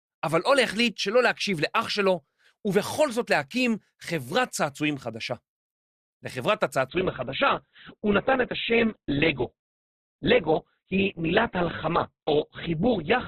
אבל אולי החליט שלא להקשיב לאח שלו, ובכל זאת להקים חברת צעצועים חדשה. לחברת הצעצועים החדשה הוא נתן את השם לגו. לגו היא מילת הלחמה, או חיבור יחד